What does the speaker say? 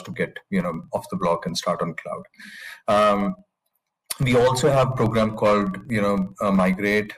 to get you know off the block and start on cloud. Um, we also have a program called you know uh, migrate